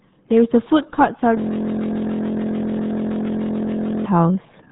there is a food court selling house